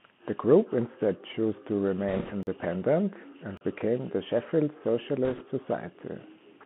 The group instead chose to remain independent, and became the Sheffield Socialist Society.